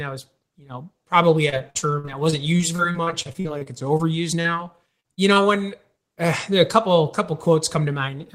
that was, you know, probably a term that wasn't used very much. I feel like it's overused now. You know, when uh, a couple couple quotes come to mind.